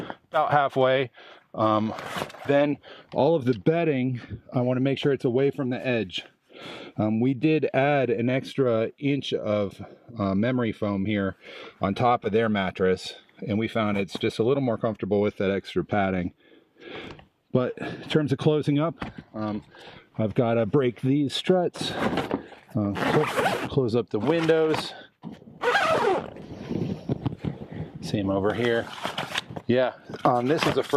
about halfway. Um, then all of the bedding, I want to make sure it's away from the edge. Um, we did add an extra inch of uh, memory foam here on top of their mattress, and we found it's just a little more comfortable with that extra padding. But in terms of closing up, um, I've got to break these struts, uh, close up the windows. Same over here. Yeah, um, this is the